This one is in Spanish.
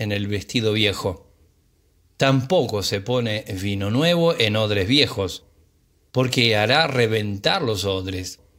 en el vestido viejo. Tampoco se pone vino nuevo en odres viejos, porque hará reventar los odres.